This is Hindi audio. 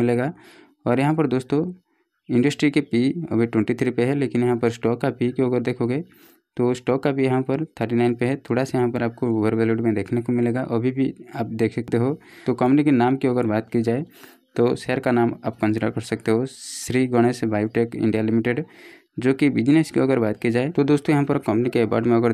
मिलेगा और यहाँ पर दोस्तों इंडस्ट्री के पी अभी ट्वेंटी थ्री पे है लेकिन यहाँ पर स्टॉक का पी की अगर देखोगे तो स्टॉक का भी यहाँ पर थर्टी नाइन पे है थोड़ा सा यहाँ पर आपको ओवर वैल्यूड में देखने को मिलेगा अभी भी आप देख सकते हो तो कंपनी के नाम की अगर बात की जाए तो शेयर का नाम आप कंसिडर कर सकते हो Shri Ganesh biotech India limited जो कि बिजनेस की अगर बात की जाए तो दोस्तों यहाँ पर कंपनी के अवार्ड में अगर